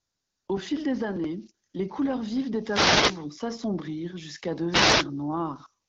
Au fil des années, les couleurs vives des tableaux vont s'assombrir jusqu'à devenir noires.